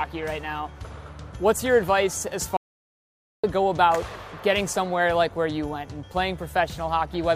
right now. What's your advice as far to go about getting somewhere like where you went and playing professional hockey, whether